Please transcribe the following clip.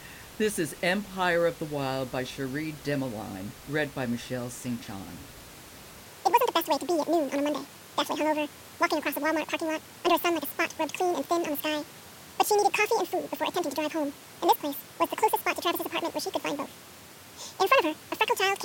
This is Empire of the Wild by Cherie Dimaline, read by Michelle St. John. It wasn't the best way to be at noon on a Monday. Deathly hungover, walking across a Walmart parking lot, under a sun like a spot rubbed clean and thin on the sky, but she needed coffee and food before attempting to drive home, and this place was the closest spot to Travis's apartment where she could find both. In front of her, a freckled child